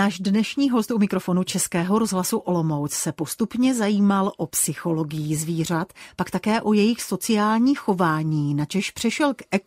Náš dnešní host u mikrofonu Českého rozhlasu Olomouc se postupně zajímal o psychologii zvířat, pak také o jejich sociální chování, načež přešel k